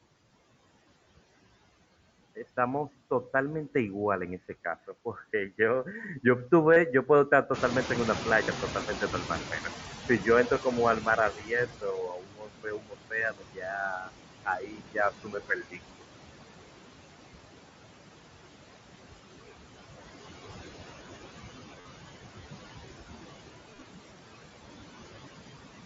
estamos totalmente igual en ese caso, porque yo, yo obtuve, yo puedo estar totalmente en una playa, totalmente normal, pero si yo entro como al mar abierto o a un, o- veo un océano, ya ahí ya tú me perdiste.